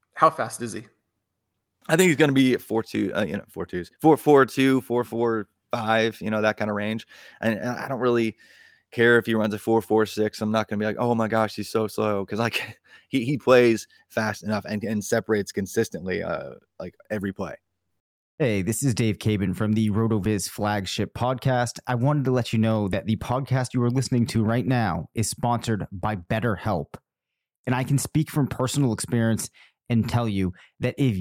How fast is he? I think he's going to be four two, uh, you know, four twos, four four two, four four five, you know, that kind of range. And, and I don't really care if he runs a four four six. I'm not going to be like, oh my gosh, he's so slow because like he he plays fast enough and, and separates consistently, uh, like every play. Hey, this is Dave Caban from the RotoViz flagship podcast. I wanted to let you know that the podcast you are listening to right now is sponsored by BetterHelp. And I can speak from personal experience and tell you that if